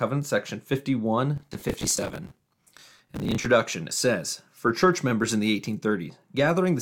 Covenants, section 51 to 57. In the introduction, it says, For church members in the 1830s, gathering the